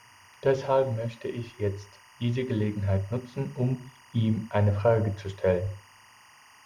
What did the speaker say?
Deshalb möchte ich jetzt diese Gelegenheit nutzen, um ihm eine Frage zu stellen.